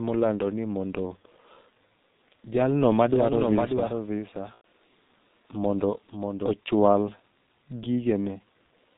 lando ni mondo jalno madwaro visa mondo ochwal gigene